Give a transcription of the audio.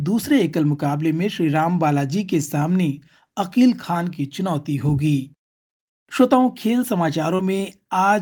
दूसरे एकल मुकाबले में श्री राम बालाजी के सामने अकील खान की चुनौती होगी श्रोताओं खेल समाचारों में आज